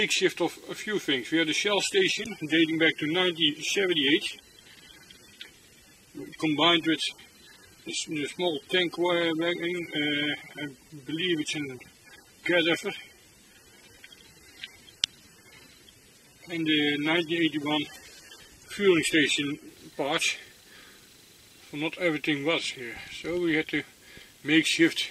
makeshift of a few things. We had a Shell station dating back to 1978, combined with the, small tank wagon, uh, I believe it's a cadaver. And the 1981 fueling station parts. For not everything was here, so we had to make shift